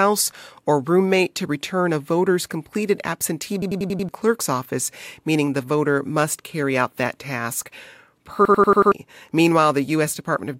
spouse or roommate, to return a voter's completed absentee clerk's office, meaning the voter must carry out that task personally. Meanwhile, the U.S. Department of